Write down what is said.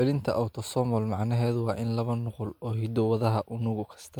autosomal macnaheedu waa in laba nuqul oo hiddo-wadaha unug kasta